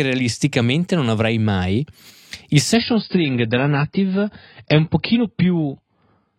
realisticamente non avrei mai, il session string della Native è un pochino più